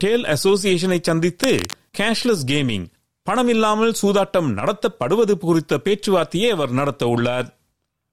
hotel அசோசியேஷனை சந்தித்து cashless gaming பணம் இல்லாமல் சூதாட்டம் நடத்தப்படுவது குறித்த பேச்சுவார்த்தையை அவர் நடத்த உள்ளார்